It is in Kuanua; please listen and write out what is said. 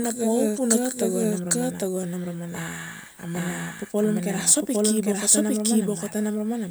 pa u pu na kakaka tago nam ra mana a mana papalum kai ra sop iki boko ta nam ra mana